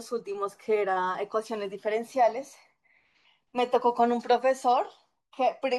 los últimos, que era ecuaciones diferenciales, Me tocó con un profesor que pri-